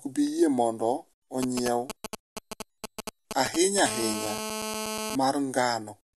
bi yie mondo onyiew, ahinya ahinya mar ngano,